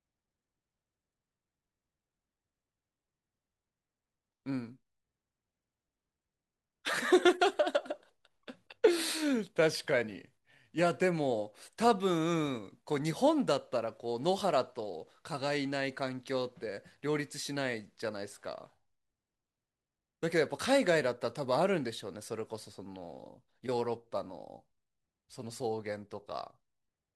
うん。確かに。いやでも多分こう日本だったらこう野原と蚊がいない環境って両立しないじゃないですか。だけどやっぱ海外だったら多分あるんでしょうね。それこそそのヨーロッパのその草原とか。